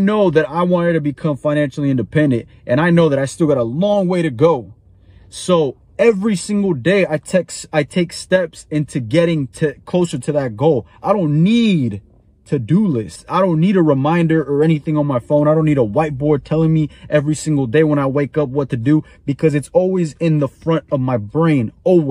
know that I wanted to become financially independent and I know that I still got a long way to go. So every single day I text I take steps into getting to closer to that goal. I don't need to-do lists. I don't need a reminder or anything on my phone. I don't need a whiteboard telling me every single day when I wake up what to do because it's always in the front of my brain always